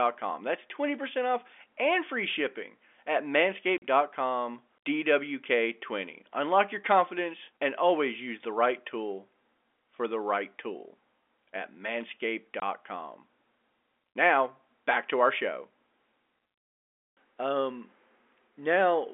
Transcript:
That's 20% off and free shipping at manscaped.com. DWK20. Unlock your confidence and always use the right tool for the right tool at manscaped.com. Now, back to our show. Um, now